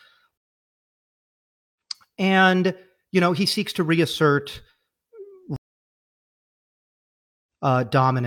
and, you know, he seeks to reassert uh, dominance